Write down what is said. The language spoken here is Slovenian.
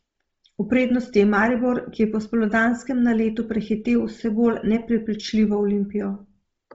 V prednosti je Maribor, ki je po spomladanskem naletu prehitel vse bolj neprepričljivo Olimpijo.